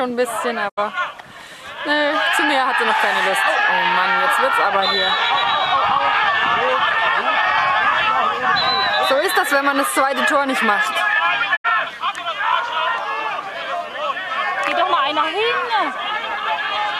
schon ein bisschen, aber nö, zu mir hat sie noch keine Lust. Oh Mann, jetzt wird's aber hier. ist das, wenn man das zweite Tor nicht macht? Geht doch mal einer hin!